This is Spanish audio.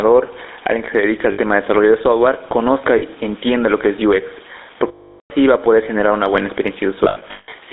alguien que se dedica al tema de desarrollo de software, conozca y entienda lo que es UX, porque así va a poder generar una buena experiencia de usuario.